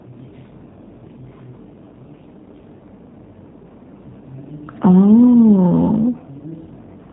oh